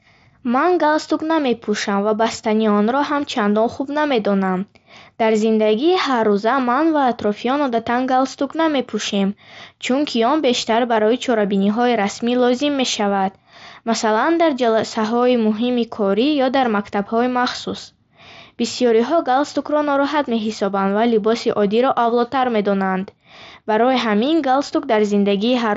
Ман галстук намепӯшам ва бастани онро ҳам чандон хуб намедонам. Дар зиндагии ҳаррӯза ман ва атрофиён одатан галстук намепӯшем, чунки он бештар барои чорабиниҳои расмӣ лозим мешавад. Масалан, дар ҷаласаҳои муҳими корӣ ё дар мактабҳои махсус. Бисёриҳо галстукро нороҳат меҳисобанд ва либоси одиро авлотар медонанд. Барои ҳамин галстук дар зиндагии